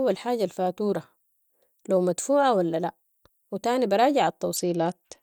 اول حاجة الفاتورة لو مدفوعة ولا لا و تاني براجع التوصيلات.